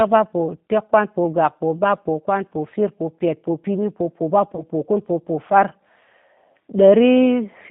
kɨ tekkwanpogak, pobap, pokwan, pofir, popet, popimi, popobap, popokun, popofar.